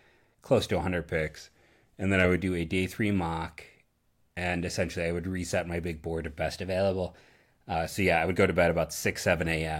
close to 100 picks. And then I would do a day three mock, and essentially I would reset my big board to best available. Uh, so yeah, I would go to bed about 6, 7 a.m.,